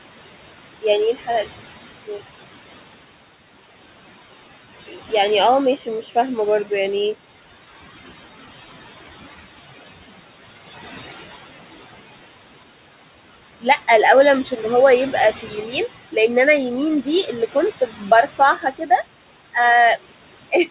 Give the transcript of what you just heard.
يعني إيه الحلقة اللي في إيدي الشمال يعني اه ماشي مش فاهمة برضو يعني إيه. لا الاولى مش ان هو يبقى في يمين لان انا يمين دي اللي كنت برفعها كده آه